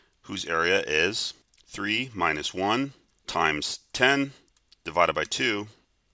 whose area is 3 minus 1 times 10 divided by 2,